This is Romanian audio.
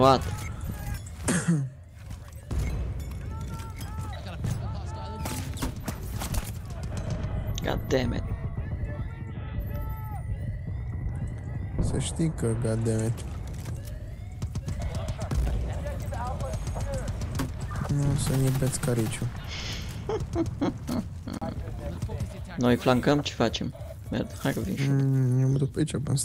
What? God damn it. Să știi că, goddammit. Nu o să mi iubeți cariciu. Noi flancăm ce facem? Merd, hai că vin și mm, Eu mă duc pe aici, pe n